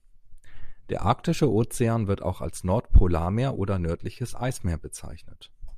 Der Arktische Ozean, wird auch als Nordpolarmeer oder nördliches Eismeer bezeichnet.